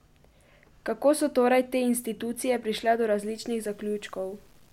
Kako so torej te institucije prišle do različnih zaključkov?